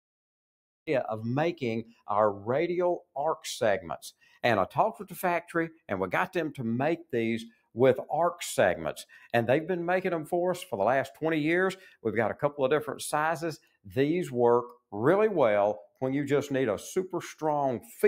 idea of making our radial arc segments. And I talked with the factory and we got them to make these with arc segments. And they've been making them for us for the last 20 years. We've got a couple of different sizes. These work really well when you just need a super strong